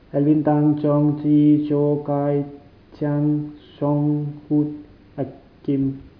Alvin Tan Cheong Soh Kay Siang Song Hoot